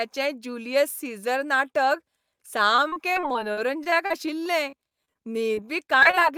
Julius Caesar नाटक सामकें मनोरंजक आशिल्लें. न्हीद बी कांय